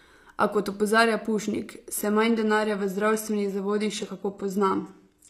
A, kot opozarja Pušnik, se manj denarja v zdravstvenih zavodih še kako pozna.